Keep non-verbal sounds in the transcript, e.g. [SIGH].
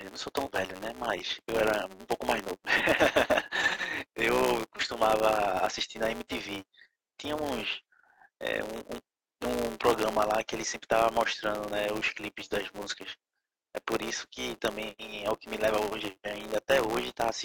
eu não sou tão velho, né? Mas eu era um pouco mais novo. [LAUGHS] Eu costumava assistir na MTV. Tinha uns, eh, um, um, um programa lá que ele sempre tava mostrando, né? Os clipes das músicas. É por isso que também é o que me leva hoje, ainda até hoje, tá